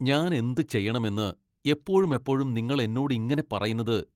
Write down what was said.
ഞാൻ എന്ത് ചെയ്യണമെന്ന് എപ്പോഴുമെപ്പോഴും നിങ്ങൾ എന്നോട് ഇങ്ങനെ പറയുന്നത്